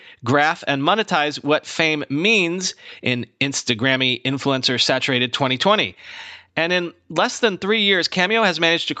graph, and monetize what fame means in Instagrammy influencer saturated 2020. And in less than three years, Cameo has managed to